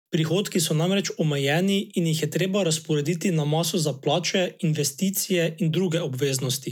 Prihodki so namreč omejeni in jih je treba razporediti na maso za plače, investicije in druge obveznosti.